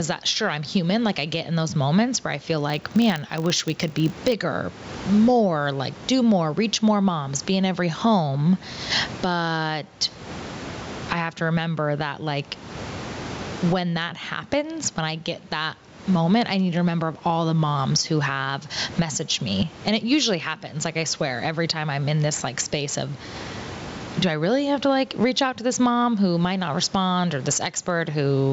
is that sure I'm human like I get in those moments where I feel like man I wish we could be bigger more like do more reach more moms be in every home but I have to remember that like when that happens when I get that moment I need to remember of all the moms who have messaged me and it usually happens like I swear every time I'm in this like space of do I really have to like reach out to this mom who might not respond or this expert who